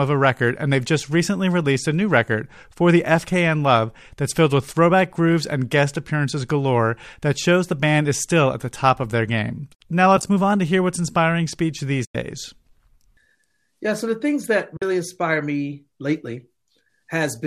of a record, and they've just recently released a new record, For the FKN Love, that's filled with throwback grooves and guest appearances galore that shows the band is still at the top of their game. Now let's move on to hear what's inspiring speech these days. Yeah, so the things that really inspire me lately has